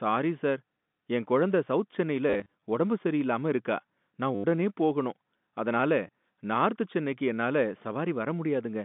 sorry sir, என் குழந்த south சென்னைல உடம்பு சரியில்லாம இருக்கா, நான் உடனே போகணும், அதனால நார்த் சென்னைக்கு என்னால சவாரி வர முடியாதுங்க